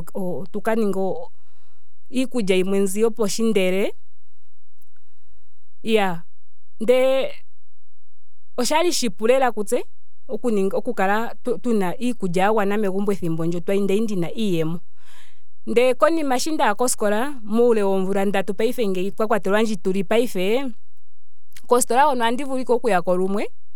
o- tu ka ninge o- iikulya yimwe mbi yopasindele. Iyaa. Ndele oshali oshipu lela kutse oku ninga oku kala tuna iikulyaya gwana methimbo ethimbo ndyo kwali ndina iiyemo. Ndele konima sho ndaya koskola muule woomvula ndatu paife ngeyi mwa kwatelwa ndji tuli paife. kostola hono ohandi vulu ashike okuya ko lumwe.